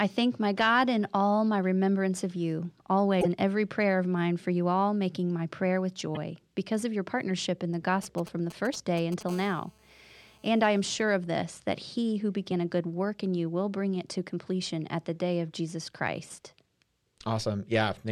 I thank my God in all my remembrance of you, always in every prayer of mine for you all, making my prayer with joy, because of your partnership in the gospel from the first day until now. And I am sure of this, that he who began a good work in you will bring it to completion at the day of Jesus Christ. Awesome. Yeah, thank